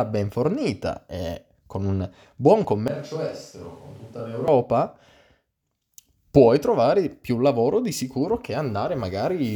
ben fornita e con un buon commercio estero, con tutta l'Europa, puoi trovare più lavoro di sicuro che andare magari,